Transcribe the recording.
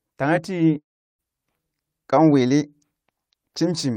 Tanghe tii kan wili shim shim.